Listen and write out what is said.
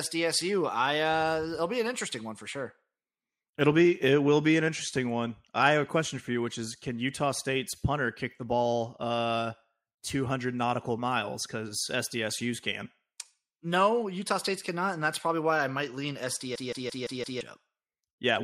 SDSU. I uh, it'll be an interesting one for sure. It'll be it will be an interesting one. I have a question for you, which is can Utah State's punter kick the ball uh 200 nautical miles because SDSU's can? No, Utah State's cannot, and that's probably why I might lean SDSU matchup. Yeah.